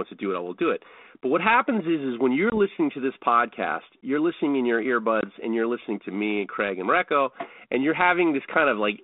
wants to do it, I will do it. But what happens is, is when you're listening to this podcast, you're listening in your earbuds and you're listening to me and Craig and Recco, and you're having this kind of like